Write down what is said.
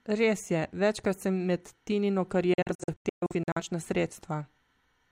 Res je, večkrat sem med Tinino kariero zahteval finančna sredstva.